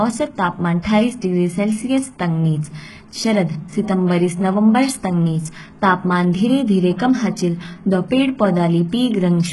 औसत तापमान ठाईस डिग्री सेलसियस तंग निच। शरद, सितंबर ईस नवंबरस तंग निच, तापमान धीरे-धीरे कम हाचिद दौ पेड़ पौधा ली पीग रंग